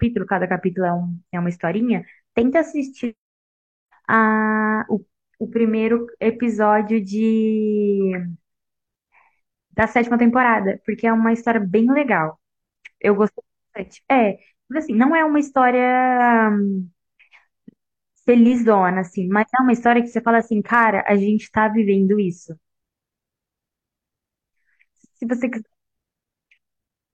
capítulo, cada capítulo é, um, é uma historinha, tenta assistir a, o, o primeiro episódio de, da sétima temporada, porque é uma história bem legal. Eu gostei bastante. É, mas assim, não é uma história felizona, assim, mas é uma história que você fala assim, cara, a gente tá vivendo isso. Se você quiser.